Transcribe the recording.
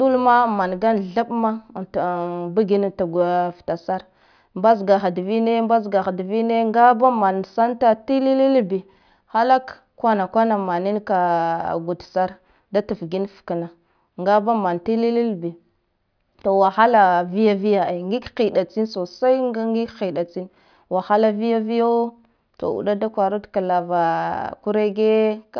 ɗul ma mangan thabma ta bagin ta ftasare mbzagahatvtne, mbzagaha trine ngabamana sauta tilili bii halak kwana kwana maninka gudsare da tfginka fikna, ngaba man tilili bii to wahala viya viya ai, ngiga hiɗa tsin sosai ngiga hiɗa tsin wahala viya viyo to wuɗa da kwarudka lava kurege,